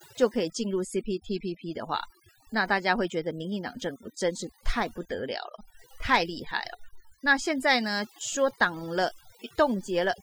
就可以进入 CPTPP 的话，那大家会觉得民进党政府真是太不得了了，太厉害了。那现在呢说挡了。冻结了